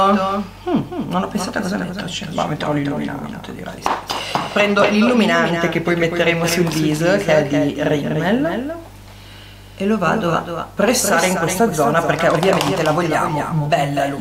metto Mm, non ho pensato a cosa metterci, ma metterò l'illuminante direi sì. Prendo l'illuminante che poi metteremo sul viso che è di Rimmel e lo vado a pressare in questa zona perché ovviamente la vogliamo bella